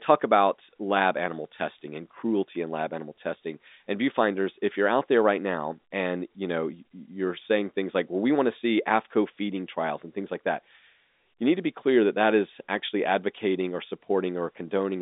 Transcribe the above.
talk about lab animal testing and cruelty in lab animal testing. And viewfinders, if you're out there right now and you know you're saying things like, "Well, we want to see AAFCO feeding trials and things like that." You need to be clear that that is actually advocating or supporting or condoning,